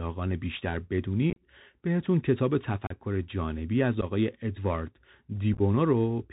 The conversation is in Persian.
بیشتر بدونید بهتون کتاب تفکر جانبی از آقای ادوارد دیبونو رو